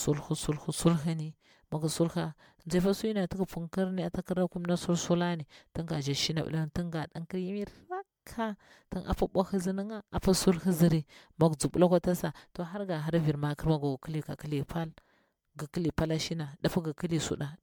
sulhu sulhu sulhuni migi sulha japa suyini antigi punkir ata kira kum na sulsulani tunga jak shinabilari ti ga ja ɗankir imi rakka. ting apa bwahisi ninga apa sulhitsiri mi gi tsuɓula akwa tasa, to har ga hara vir makirma go kili ka kili pal gi kili pal ashina, dipi gi kili suɗa,